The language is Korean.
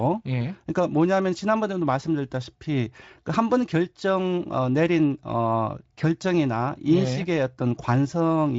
예. 그러니까 뭐냐면 지난번에도 말씀드렸다시피 그 한번 결정 어, 내린 어, 결정이나 인식의 예. 어떤 관성이